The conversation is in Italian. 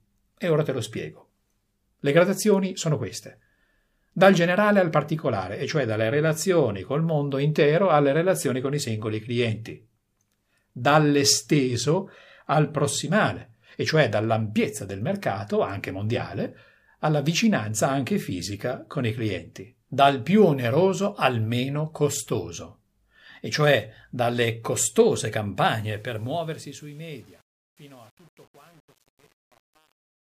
E ora te lo spiego. Le gradazioni sono queste. Dal generale al particolare, e cioè dalle relazioni col mondo intero alle relazioni con i singoli clienti. Dall'esteso al prossimale, e cioè dall'ampiezza del mercato, anche mondiale, alla vicinanza anche fisica con i clienti. Dal più oneroso al meno costoso, e cioè dalle costose campagne per muoversi sui media, fino a tutto quanto si debba fare